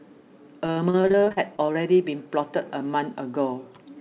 a murder had already been plotted a month ago